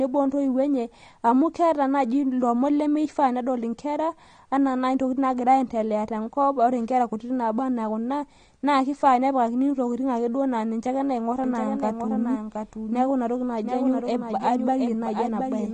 ning'or ontoiyio enye ,amu keeta naaji intokitin nifaa nedol inkera anaa intokitin naagira aendelea tenkop neeku kifaa naaji ning'or ingatoons ake.